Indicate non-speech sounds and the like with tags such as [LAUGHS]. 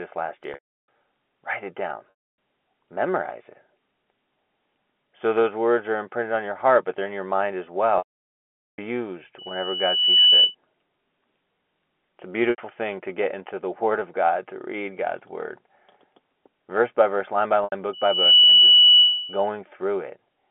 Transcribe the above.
this last year. Write it down, memorize it. So those words are imprinted on your heart, but they're in your mind as well be used whenever God sees fit. It's a beautiful thing to get into the [LAUGHS] Word of God, to read God's Word, verse by verse, line by line, book by book, and just going through it.